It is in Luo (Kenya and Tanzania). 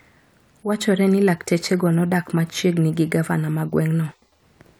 Wachore ni laktechego nodak machiegni gi gavana ma gweng`no.